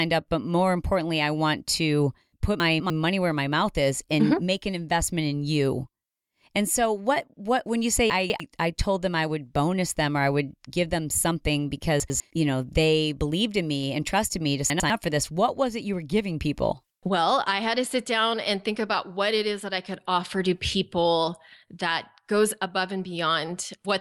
up, but more importantly, I want to put my money where my mouth is and mm-hmm. make an investment in you. And so what what when you say I I told them I would bonus them or I would give them something because, you know, they believed in me and trusted me to sign up for this, what was it you were giving people? Well, I had to sit down and think about what it is that I could offer to people that goes above and beyond what